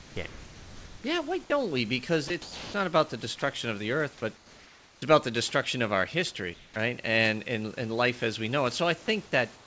ken yeah why don't we because it's it's not about the destruction of the earth but it's about the destruction of our history right and and, and life as we know it so i think that